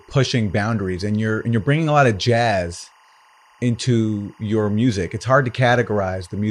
pushing boundaries and you're and you're bringing a lot of jazz into your music. It's hard to categorize the